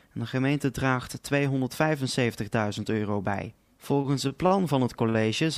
en de gemeente draagt 275.000 euro bij. Volgens het plan van het college